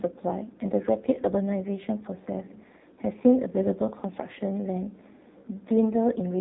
supply and the rapid urbanisation process has seen available construction land dwindle in